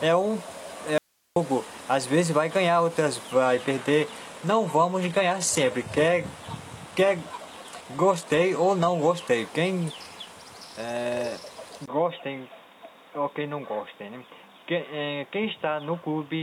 É um, é jogo, às vezes vai ganhar, outras vai perder. Não vamos ganhar sempre, quer, quer gostei ou não gostei. Quem é, gostem ou quem não gostem, né? Quem, é, quem está no clube